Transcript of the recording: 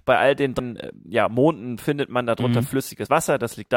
Bei all den äh, ja, Monden findet man darunter mhm. flüssiges Wasser. Das liegt